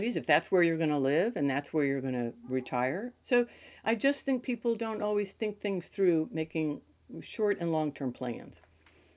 if that's where you're going to live and that's where you're going to retire? So, I just think people don't always think things through, making short and long term plans.